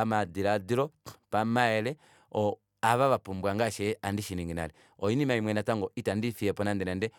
pamadilaadilo pamayele ava vapumbwa ngaashi handi shiningi nale oyo oinima imwe natango ita ndiifiyepo nande nande